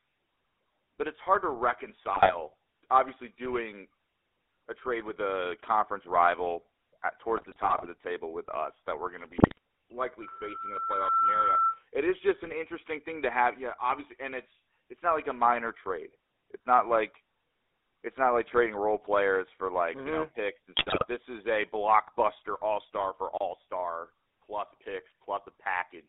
but it's hard to reconcile. Obviously, doing a trade with a conference rival at, towards the top of the table with us that we're going to be likely facing in a playoff scenario. It is just an interesting thing to have. You know, obviously, and it's it's not like a minor trade. It's not like it's not like trading role players for like mm-hmm. you know mm-hmm. picks and stuff. This is a blockbuster all star for all star plus picks plus a package